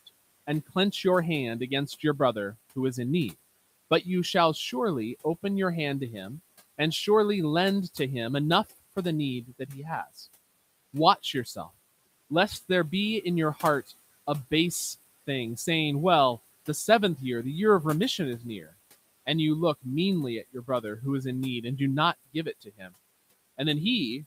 and clench your hand against your brother who is in need. But you shall surely open your hand to him, and surely lend to him enough for the need that he has. Watch yourself, lest there be in your heart a base thing, saying, Well, the seventh year, the year of remission, is near. And you look meanly at your brother who is in need, and do not give it to him. And then he